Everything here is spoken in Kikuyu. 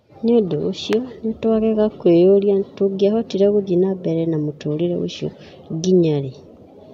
Nĩ ũndũ ũcio nĩ twagega kwĩyũria tũngĩahotire gũthiĩ na mbere na mũtũũrĩre ũcio nginya rĩ".